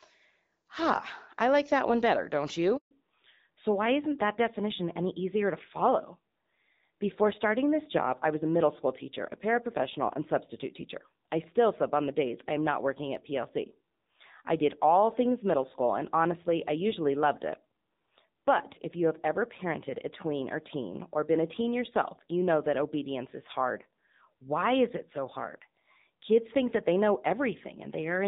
Ha, huh, I like that one better, don't you? So, why isn't that definition any easier to follow? Before starting this job, I was a middle school teacher, a paraprofessional, and substitute teacher. I still sub on the days I am not working at PLC. I did all things middle school, and honestly, I usually loved it. But if you have ever parented a tween or teen, or been a teen yourself, you know that obedience is hard. Why is it so hard? Kids think that they know everything and they are